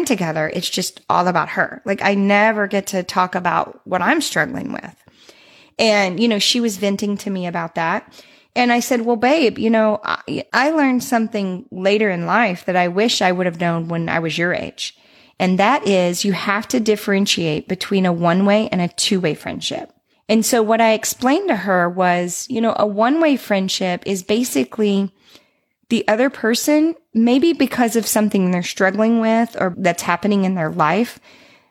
together, it's just all about her. Like I never get to talk about what I'm struggling with. And you know, she was venting to me about that. And I said, Well, babe, you know, I, I learned something later in life that I wish I would have known when I was your age. And that is you have to differentiate between a one way and a two way friendship. And so what I explained to her was, you know, a one way friendship is basically the other person, maybe because of something they're struggling with or that's happening in their life,